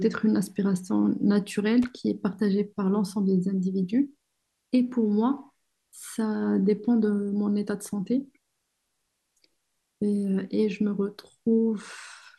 être une aspiration naturelle qui est partagée par l'ensemble des individus. Et pour moi, ça dépend de mon état de santé. Et, euh, et je me retrouve,